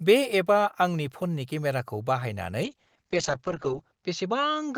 बे एपआ आंनि फननि केमेराखौ बाहायनानै बेसादफोरखौ बेसेबां